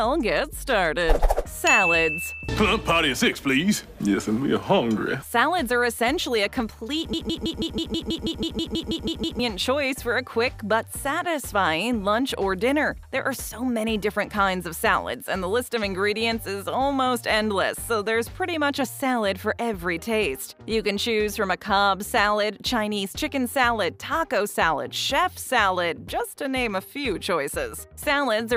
get started. Salads. Klump party of six, please. Yes, and we are hungry. Salads are essentially a complete convenient choice for a quick but satisfying lunch or dinner. There are so many different kinds of salads, and the list of ingredients is almost endless, so there's pretty much a salad for every taste. You can choose from a Cobb salad, Chinese chicken salad, taco salad, chef salad, just to name a few choices. Salads are